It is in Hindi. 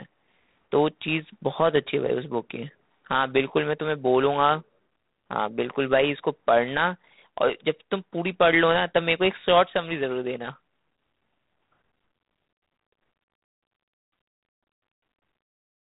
तो वो चीज़ बहुत अच्छी है भाई उस बुक की हाँ बिल्कुल मैं तुम्हें बोलूंगा हाँ बिल्कुल भाई इसको पढ़ना और जब तुम पूरी पढ़ लो ना तब मेरे को एक शॉर्ट समरी जरूर देना